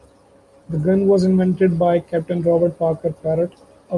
The gun was invented by Captain Robert Parker Parrott, a